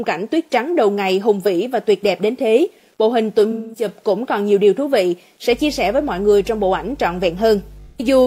cảnh tuyết trắng đầu ngày hùng vĩ và tuyệt đẹp đến thế. Bộ hình tụi cũng còn nhiều điều thú vị, sẽ chia sẻ với mọi người trong bộ ảnh trọn vẹn hơn. Miyu